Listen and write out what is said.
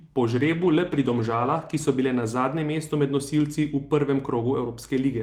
po žrebu le pri Domžalah, ki so bile na zadnjem mestu med nosilci v prvem krogu Evropske lige.